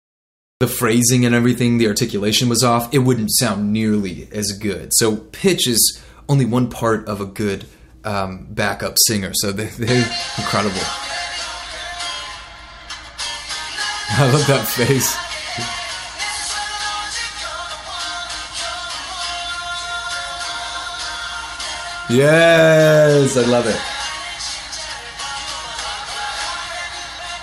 um, the phrasing and everything, the articulation was off, it wouldn't sound nearly as good. So pitch is only one part of a good um, backup singer. So they, they're incredible. I love that face. Yes, I love it.